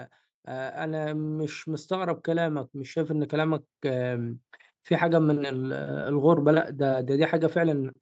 فأنا مش مستغرب كلامك مش شايف إن كلامك آم، في حاجة من ال- الغربة لا ده ده دي حاجة فعلا